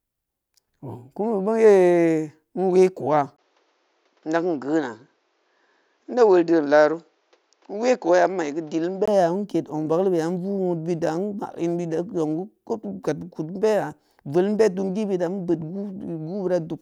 Kein beu bong ye in we kooh inda kein geuna inda wol dein laru in we kooh ya in mai geu dil in beya in ked ong bagalu beya in vung wud bid da in ma in beud da zong geu kud beu beya vol in be dun gi beud da in beud ga gubera dub